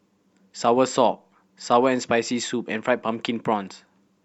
soursop sour and Spicy Soup and Fried Pumpkin Prawns